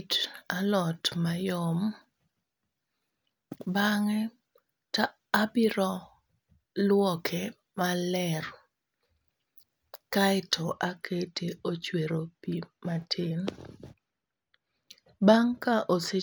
it alot mayom. Bang'e abiro lwoke maler kaeto akete ochwero pi matin. Bang' ka